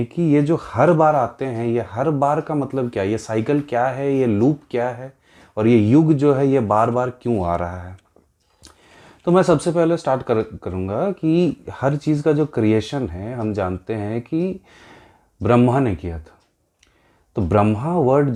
कि ये जो हर बार आते हैं ये हर बार का मतलब क्या है ये साइकिल क्या है ये लूप क्या है और ये युग जो है ये बार बार क्यों आ रहा है तो मैं सबसे पहले स्टार्ट कर करूँगा कि हर चीज़ का जो क्रिएशन है हम जानते हैं कि ब्रह्मा ने किया था तो ब्रह्मा वर्ड